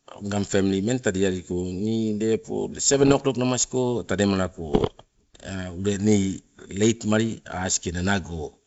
nganag femli ummeng tadealiko nii lepo seven o klok ko tademalako ule nii leit mali askike nanago,